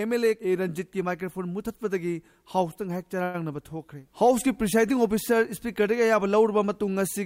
M L A ए रंजित की microphone मुथत हाउस तंग हैक चरांग न हाउस की प्रेसाइडिंग ऑफिसर स्पीकर अब गयाब